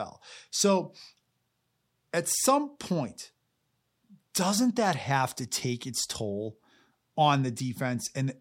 NFL. So at some point, doesn't that have to take its toll on the defense? And